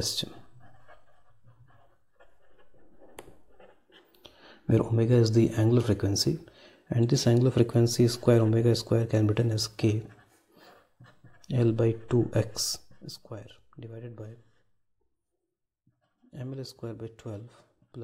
SHM. where omega is the angular frequency and this angular frequency square omega square can be written as k l by 2x square divided by ml square by 12